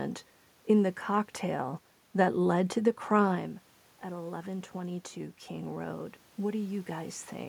in the cocktail that led to the crime at 1122 King Road? What do you guys